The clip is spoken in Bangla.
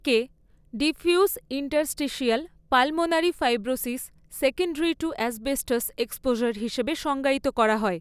Diffuse interstitial pulmonary fibrosis secondary to asbestos exposure হিসাবে সংজ্ঞায়িত করা হয়।